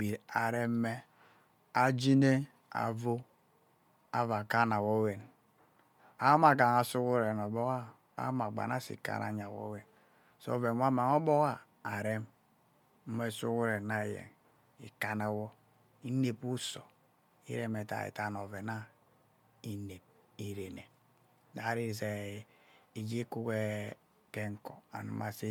Ifiegbu-areme ajene avuu ava kanna awowen, Awo-magha sugurehen oghogha, Awo-ma gbane asea ikanna anye awowon so oven weah a mangha arem nweah suguren dai eayen ikanna wo inep-wa usõ irem edaidai ovengha inep earene sari isai, ijie kwu-ghe ke-nko anmma